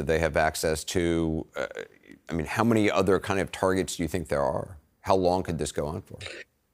they have access to. Uh, I mean, how many other kind of targets do you think there are? How long could this go on for?